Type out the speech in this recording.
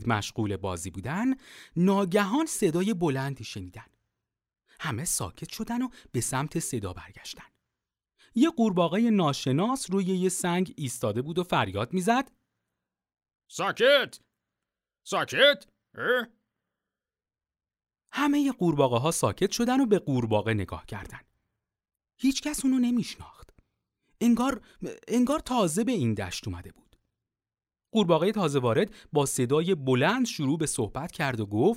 مشغول بازی بودن ناگهان صدای بلندی شنیدن همه ساکت شدن و به سمت صدا برگشتن یه قورباغه ناشناس روی یه سنگ ایستاده بود و فریاد میزد ساکت ساکت همه همه قورباغه ها ساکت شدن و به قورباغه نگاه کردند هیچکس اونو نمیشناخت انگار انگار تازه به این دشت اومده بود قورباغه تازه وارد با صدای بلند شروع به صحبت کرد و گفت